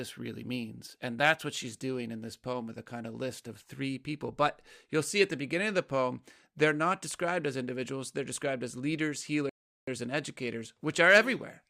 this really means. And that's what she's doing in this poem with a kind of list of three people. But you'll see at the beginning of the poem, they're not described as individuals, they're described as leaders, healers, and educators, which are everywhere.